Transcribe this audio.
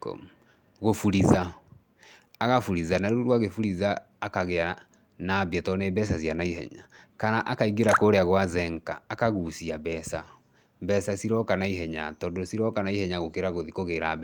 gũfuliza. Agaburiza, na rĩu Agĩburiza, akagĩa na mbia tondũ nĩ mbeca cia naihenya kana akaingĩra kũrĩa kwa Zenka akagucia mbeca, mbeca ciroka naihenya, tondũ ciroka naihenya gũkĩra gũthi kũgĩra